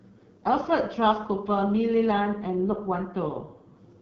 Alfred Duff Cooper Mah Li Lian and Loke Wan Tho